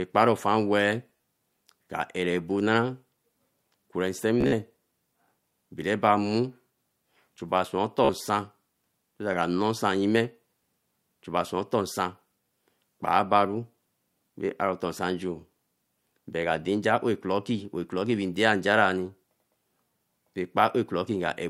kpariofan weeh, nka erebo na, kure sewine, bireba mu, chuba swen otor nsar so that eba noor nsan yime, kpabaru re aru otor nsan ju. Ba danja ore doki, ndera njaro ni,